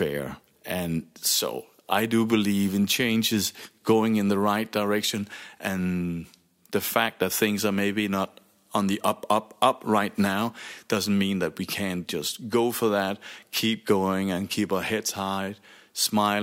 fair, and so I do believe in changes going in the right direction, and the fact that things are maybe not on the up, up, up right now doesn't mean that we can't just go for that, keep going, and keep our heads high, smile